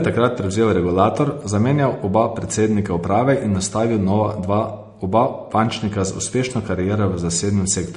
takrat prevzel regulator, zamenjal oba predsednika uprave in nastavil nova dva, oba bančnika z uspešno kariero v zasebnem